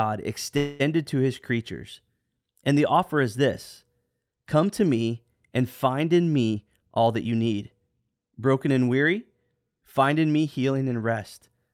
God extended to his creatures. And the offer is this Come to me and find in me all that you need. Broken and weary? Find in me healing and rest.